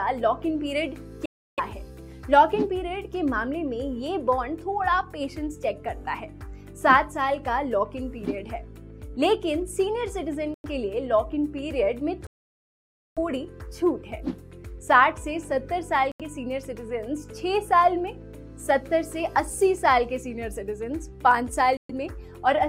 का lock in period क्या है लॉक इन पीरियड के मामले में ये बॉन्ड थोड़ा पेशेंस चेक करता है सात साल का लॉक इन पीरियड है लेकिन सीनियर सिटीजन के लिए लॉक इन पीरियड में थोड़ी छूट है 60 से 70 साल के सीनियर सिटीजन 6 साल में सत्तर से अस्सी साल के सीनियर सिटीजन पाँच साल में और